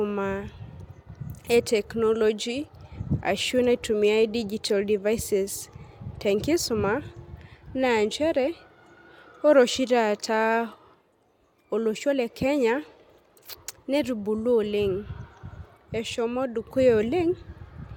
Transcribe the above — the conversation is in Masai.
e technology ashu naitumiai digital devices tenkisuma na nchere ore oshi taata olosho le kenya netubulua oleng eshomo dukuya oleng